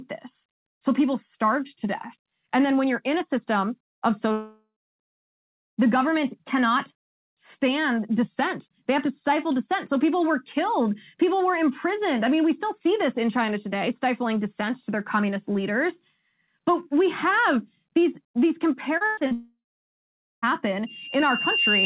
this. So people starved to death. And then when you're in a system of the government cannot stand dissent. They have to stifle dissent. So people were killed, people were imprisoned. I mean, we still see this in China today, stifling dissent to their communist leaders. But we have these, these comparisons. happen in our country